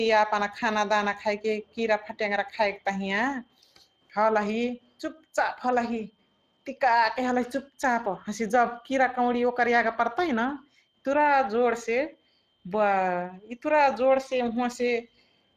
एय यापन फेनी खाने जना खाइ क किरा फत्यङरा खाइ के तहिय हलही चुप चाप हलही तिकके हलही चुप चाप हसे जब किरा कौरी ओकर यागा परतै न एतुरा जोड से बोउव एतुरा जोड से यहवा से